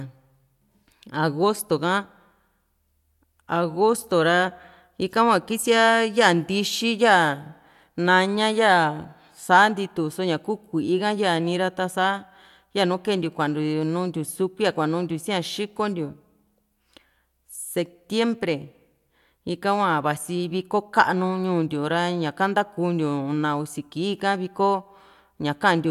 agosto ka agosto ra ika hua kisia ya ntixi yaa naña yaa sa ntituso ña ku kuí´i ha yani ra tasa yanu kee ntiu kuantiu nuntiu sukuilla kuanuntiu sia xikontiu septiembre ika hua vasi viko ka´nu ñuu ntiu ra ñaka ntakuntiu una usi kii ika kii viko ña kantiu